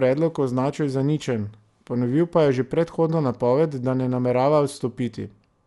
predlog označil za ničen, ponovil pa je že predhodno napoved da ne namerava odstopiti.